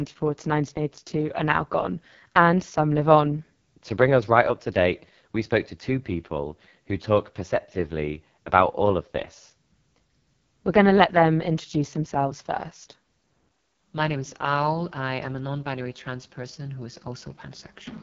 to 1982 are now gone, and some live on. To bring us right up to date, we spoke to two people who talk perceptively about all of this. We're going to let them introduce themselves first. My name is Owl. I am a non binary trans person who is also pansexual.